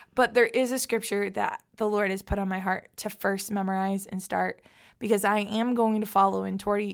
But there is a scripture that the Lord has put on my heart to first memorize and start because I am going to follow in Tori,